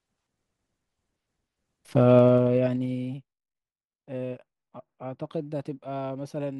فيعني آه، أ- اعتقد هتبقى مثلا